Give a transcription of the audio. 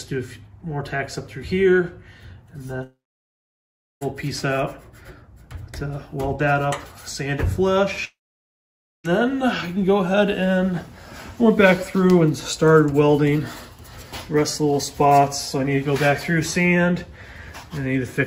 do a few more tacks up through here, and then little piece out to weld that up, sand it flush, then I can go ahead and went back through and started welding the rest of the little spots. So I need to go back through sand. I need to fix